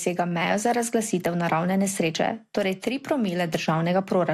presega mejo za razglasitev naravne nesreče, torej tri promile državnega